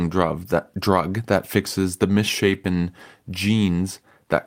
drug that, drug that fixes the misshapen genes that